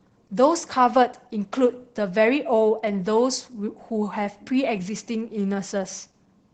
those covered include the very old and those who have preexisting illnesses